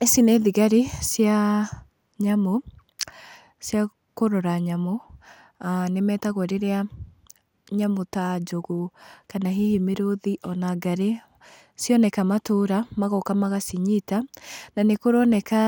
ici nĩ thigari cia nyamũ cia kũrora nyamũ, aah nĩ metagwo rĩrĩa nyamũ ta, njogu, kana hihi mĩrũthi, ona ngarĩ cioneka matũra, magoka magacinyita, na nĩ kũroneka